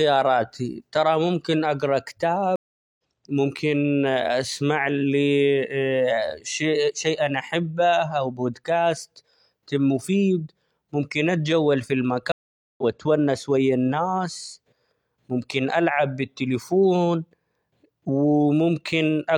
خياراتي؟ ترى ممكن أقرا كتاب ممكن أسمع ل شيئا أحبه أو بودكاست مفيد ممكن أتجول في المكان وأتونس ويا الناس ، ممكن ألعب بالتليفون ،وممكن